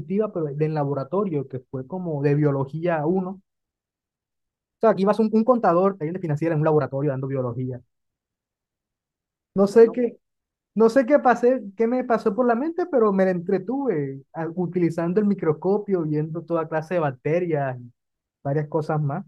electiva pero de en laboratorio que fue como de biología uno O sea, aquí ibas un, un contador, alguien de financiera en un laboratorio dando biología. No sé qué, no sé qué pasé, qué me pasó por la mente, pero me la entretuve ah, utilizando el microscopio, viendo toda clase de bacterias y varias cosas más.